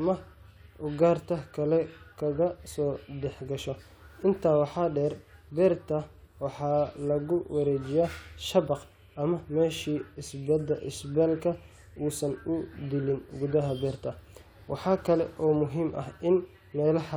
ama ugaarta kale kaga soo dhex gasho. Intaa waxaa dheer, beerta waxaa lagu wareejiyaa shabaq ama mesh si baalka uusan u duulin gudaha beerta. Waxaa kale oo muhiim ah in meelaha